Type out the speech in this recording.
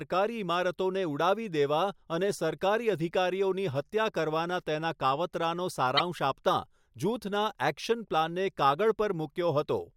સરકારી ઈમારતોને ઉડાવી દેવા અને સરકારી અધિકારીઓની હત્યા કરવાના તેના કાવતરાનો સારાંશ આપતાં જૂથના 'એક્શન પ્લાન' ને કાગળ પર મૂક્યો હતો.